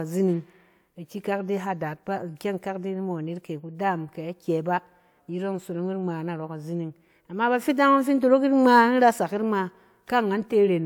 kazining, ikikak di hada yit bá, ikikak di moon yit kɛ kudaam kɛ akyɛ bá, iyit ɔng nin sot yit ngma narɔ kazining. Ama bafidan fi in dorok yit ngma, in rasak yit ngma, kaangan te iren